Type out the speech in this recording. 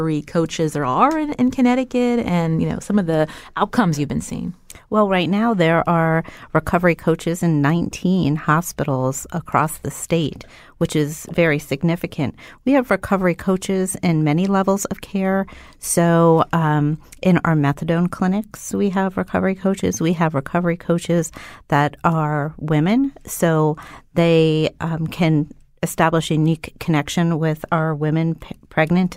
coaches there are in, in Connecticut and you know some of the outcomes you've been seeing? Well, right now there are recovery coaches in 19 hospitals across the state, which is very significant. We have recovery coaches in many levels of care. So, um, in our methadone clinics, we have recovery coaches. We have recovery coaches that are women, so they um, can establish a unique connection with our women p- pregnant